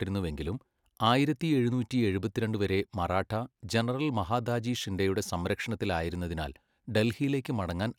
ആയിരത്തി എഴുന്നൂറ്റി എഴുപത്തിരണ്ട് വരെ മറാഠാ ജനറൽ മഹാദാജി ഷിൻഡെയുടെ സംരക്ഷണത്തിലയിരുന്നതിനാൽ ഡൽഹിയിലേക്ക് മടങ്ങാൻ